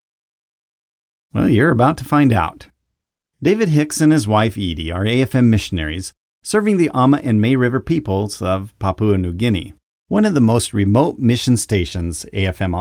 with all this? Well, you're about to find out. David Hicks and his wife Edie are AFM missionaries serving the Ama and May River peoples of Papua New Guinea, one of the most remote mission stations AFM